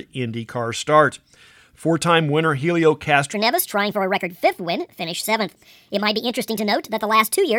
IndyCar start. Four time winner Helio Castroneves, trying for a record fifth win, finished seventh. It might be interesting to note that the last two years